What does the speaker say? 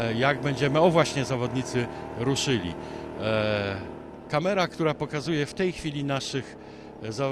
jak będziemy, o właśnie zawodnicy ruszyli. Kamera, która pokazuje w tej chwili naszych